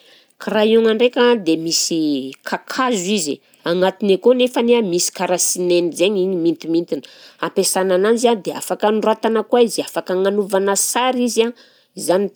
Crayon-gna ndraika dia misy kakazo izy, agnatiny akao nefany a misy karaha sinainy zay igny mintimintiny, ampiasana ananzy a dia afaka anoratana koa izy, afaka agnanovana sary izy a, izany no